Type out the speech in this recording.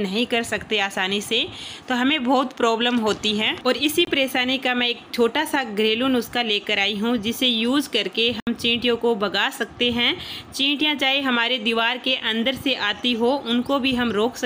नहीं कर सकते आसानी से तो हमें बहुत प्रॉब्लम होती है और इसी परेशानी का मैं एक छोटा सा घरेलू नुस्खा लेकर आई हूँ जिसे यूज़ करके हम चींटियों को भगा सकते हैं चींटियाँ चाहे हमारे दीवार के अंदर से आती हो उनको भी हम रोक